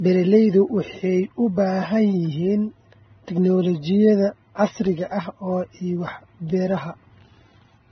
Beeraleydu waxay u baahan yihiin tignoolajiyada casriga ah ee beeraha.